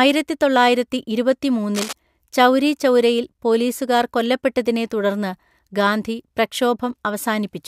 ആയിരത്തിതൊള്ളായിരത്തിഇരുപത്തിമൂന്നില്‍ ചൗരി ചൗരയിൽ പോലീസുകാർ കൊല്ലപ്പെട്ടതിനെ തുടർന്ന് ഗാന്ധി പ്രക്ഷോഭം അവസാനിപ്പിച്ചു.